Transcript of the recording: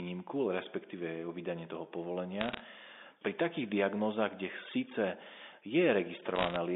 výnimku, respektíve o vydanie toho povolenia, pri takých diagnózach, kde síce je registrovaná